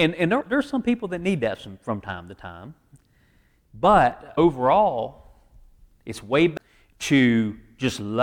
and, and there, there are some people that need that from, from time to time but overall it's way to just